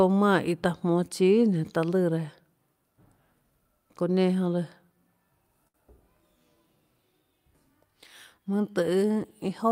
çounã manè iã taã jmonå chíâ guiohà nénå taã lùã reã çounã nenã jonã lùã mønâ tøhê iâ jouà